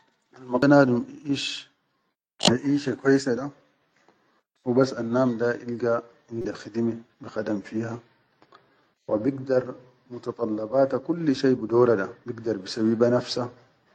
Almaqsud nadum iʼish maʼishe kwase da, hubas annam da ilga inda khidime, bikhadam fiha, wa bigdar mutallabata kulli shai bidora da bigdar bisawwi be nafsa,